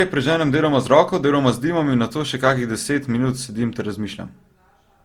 preženem deloma z roko, deloma z dimom in nato še kakih deset minut sedim ter razmišljam.